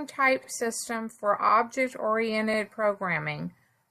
type system for object-oriented programming, a